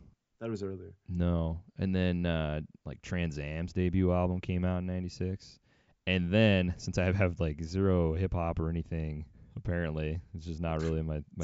that was earlier. No, and then uh, like Trans Am's debut album came out in '96, and then since I have, have like zero hip hop or anything, apparently it's just not really my. my it's